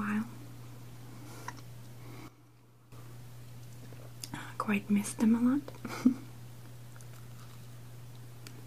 while. I quite missed them a lot.